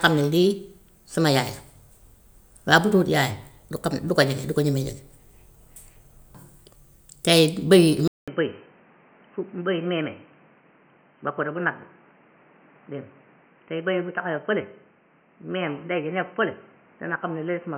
xam ne lii sama yaay la, waaye bu dut yaayam du xam du ko jege du ko ñemee jege. Tey bëy meemu bëy su mbëy meemee bokkut ak bu nag dégg nga, tey bëy bu taxawee fële meem ndey ji nekk fële dana xam ne lee suma